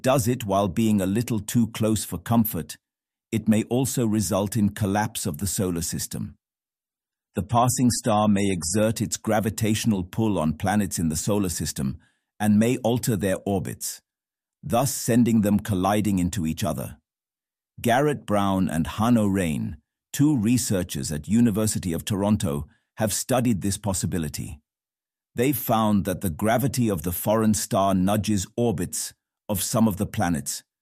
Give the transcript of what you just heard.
does it while being a little too close for comfort, it may also result in collapse of the solar system. The passing star may exert its gravitational pull on planets in the solar system and may alter their orbits, thus sending them colliding into each other. Garrett Brown and Hanno Rein Two researchers at University of Toronto have studied this possibility. They found that the gravity of the foreign star nudges orbits of some of the planets,